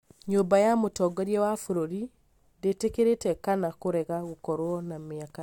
nyũmba ya mũtongoria wa bũrũri ndĩtĩkĩrĩte kana kũrega gũkorwo na mĩkwa